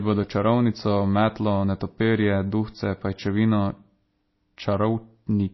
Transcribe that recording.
bodo čarovnico, metlo, netopirje, duhce, pajčevino, čarovničin